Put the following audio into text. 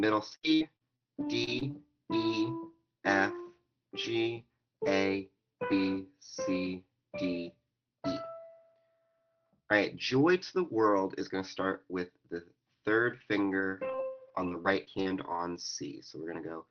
middle C, D, E, F, G, A, B, C, D, all right, joy to the world is going to start with the third finger on the right hand on C. So we're going to go